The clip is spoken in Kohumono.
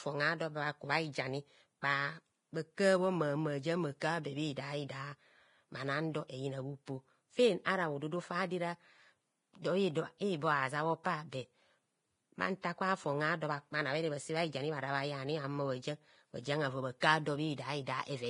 fon a'do bọ kubha hijani bha kaabho mabhayian bhaka be bhidahida bhanan dor eyina bhupo ven ara bhududu fa do era [stammering] do bhibo aja bhupa bur bhanta gwa fon a'dor bhanabhere bhase bhahijani ara bhaye ani bha humo bhaija ava bha kar dor bhidaida eva